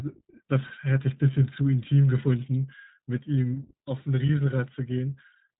also, das hätte ich ein bisschen zu intim gefunden, mit ihm auf ein Riesenrad zu gehen.